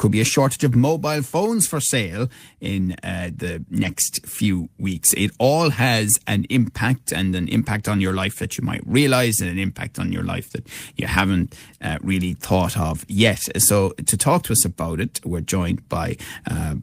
could be a shortage of mobile phones for sale in uh, the next few weeks. It all has an impact and an impact on your life that you might realize and an impact on your life that you haven't uh, really thought of yet. So, to talk to us about it, we're joined by uh,